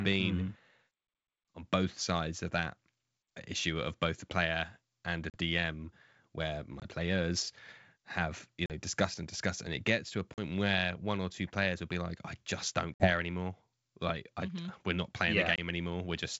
been on both sides of that issue of both the player and a DM, where my players have you know discussed and discussed, and it gets to a point where one or two players will be like, "I just don't care anymore. Like, mm-hmm. I, we're not playing yeah. the game anymore. We're just